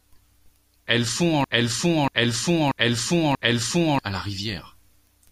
Elle fond en à la rivière...